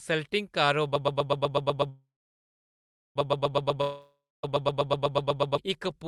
consulting कारोबार इक